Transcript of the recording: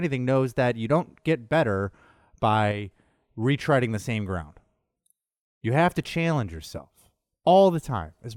anything knows that you don't get better by retreading the same ground. You have to challenge yourself all the time, as